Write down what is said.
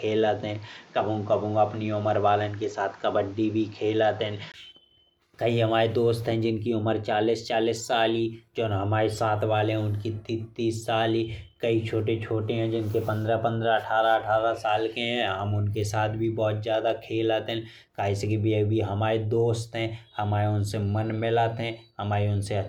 खेलत हैं। कबहू कबहू अपनी उमर वालों के साथ कबड्डी भी खेलत हुं। कई हमाये दोस्त हैं जिनकी उमर चालीस चालीस साल ही जोन हमाये साथ वाले हैं। वे तीस तीस साल ही कई छोटे छोटे हैं। जो की पंद्रह पंद्रह साल अठारह अठारह साल की हैं। हम उनके साथ भी बहुत ज्यादा खेलत हैं, कई से की वे भी हमाये दोस्त हैं। हमाये उनसे मुन मिलत है हमे उनसे